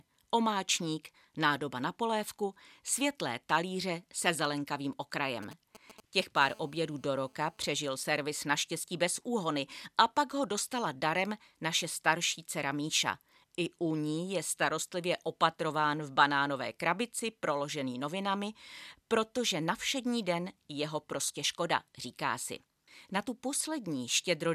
Omáčník, nádoba na polévku, světlé talíře se zelenkavým okrajem – Těch pár obědů do roka přežil servis naštěstí bez úhony a pak ho dostala darem naše starší dcera Míša. I u ní je starostlivě opatrován v banánové krabici, proložený novinami, protože na všední den jeho prostě škoda, říká si. Na tu poslední štědrodenní